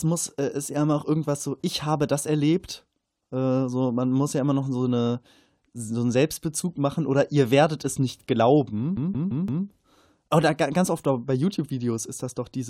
muss, äh, ist ja immer auch irgendwas so, ich habe das erlebt. Äh, so, man muss ja immer noch so, eine, so einen Selbstbezug machen oder ihr werdet es nicht glauben. Oder ganz oft bei YouTube-Videos ist das doch